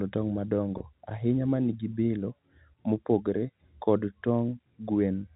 tong madongo ahinya ma nigi bilo mopogore kod tong gwen